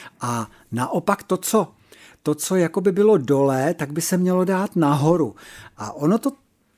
A naopak to, co to, co jako by bylo dole, tak by se mělo dát nahoru. A ono to